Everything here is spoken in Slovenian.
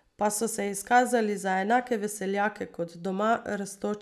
Pa so se izkazali za enake veseljake kot doma rastoči